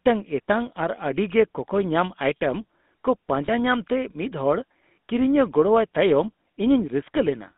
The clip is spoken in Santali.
ᱢᱤᱫᱴᱟᱝ ᱮᱛᱟᱝ ᱟᱨ ᱟᱹᱰᱤᱜᱮ ᱠᱚᱠᱚᱭ ᱧᱟᱢ ᱟᱭᱴᱮᱢ ᱠᱚ ᱯᱟᱸᱡᱟ ᱧᱟᱢᱛᱮ ᱢᱤᱫᱦᱚᱲ ᱠᱤᱨᱤᱧᱤᱭᱟᱹ ᱜᱚᱲᱚᱣᱟᱭ ᱛᱟᱭᱚᱢ, ᱤᱧᱤᱧ ᱨᱟᱹᱥᱠᱟᱹ ᱞᱮᱱᱟ ᱾